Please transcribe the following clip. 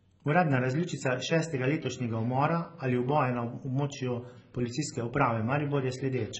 Uradna različica šestega letošnjega umora ali uboja na območju Policijske uprave Maribor je sledeča.